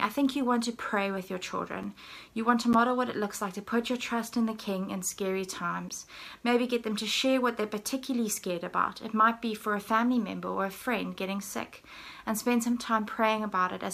I think you want to pray with your children. You want to model what it looks like to put your trust in the King in scary times. Maybe get them to share what they're particularly scared about. It might be for a family member or a friend getting sick, and spend some time praying about it as